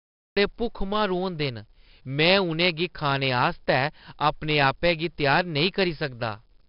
बड़े भुक्ख-मारू होंदे न ; मैं उʼनें गी खाने आस्तै अपने आपै गी त्यार नेईं करी सकदा।